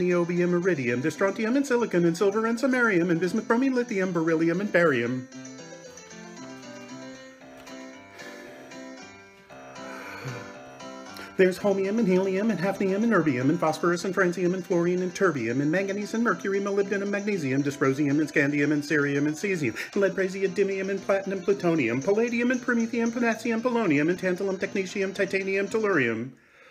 niobium, iridium, strontium, and silicon, and silver, and samarium, and bismuth, bromine, lithium, beryllium, and barium. There's holmium and helium and hafnium and erbium and phosphorus and francium and fluorine and terbium and manganese and mercury, molybdenum, magnesium, dysprosium and scandium and cerium and cesium, lead, praseodymium and platinum, plutonium, palladium and promethium, potassium, polonium and tantalum, technetium, titanium, tellurium,